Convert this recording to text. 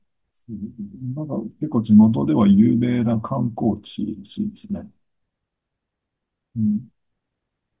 そうなんか結構地元では有名な観光地ですね。うん